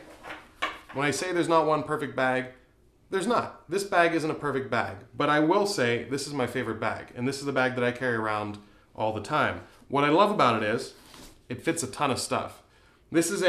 when I say there's not one perfect bag, there's not. This bag isn't a perfect bag, but I will say this is my favorite bag, and this is the bag that I carry around all the time. What I love about it is it fits a ton of stuff. This is